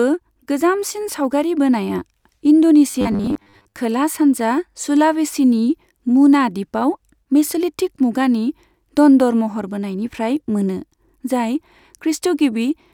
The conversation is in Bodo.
गोजामसिन सावगारि बोनाया इन्द'नेसियानि खोला सानजा सुलावेसिनि मुना दिपाव मेस'लिथिक मुगानि दन्दर महर बोनायनिफ्राय मोनो, जाय खृस्ट'गिबि